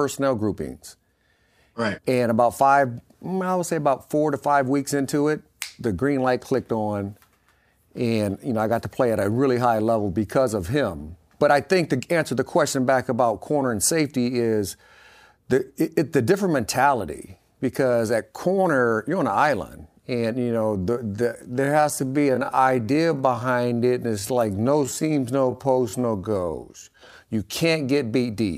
personnel groupings. Right. And about five, mm, I would say about four to five weeks into it, the green light clicked on, and you know I got to play at a really high level because of him but I think to answer the question back about corner and safety is the it, it, the different mentality because at corner you're on an island and you know the, the, there has to be an idea behind it and it's like no seams no posts no goes you can't get beat deep